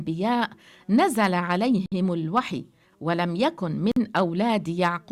أنبياء نزل عليهم الوحي ولم يكن من اولاد يعقوب